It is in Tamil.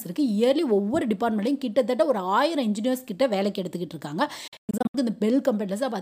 இருக்குது இயர்லி ஒவ்வொரு ஒவ்வொரு டிபார்ட்மெண்ட்லையும் கிட்டத்தட்ட ஒரு ஆயிரம் இன்ஜினியர்ஸ் கிட்ட வேலைக்கு எடுத்துக்கிட்டு இருக்காங்க எக்ஸாம்பிளுக்கு இந்த பெல் கம்பெனிஸாக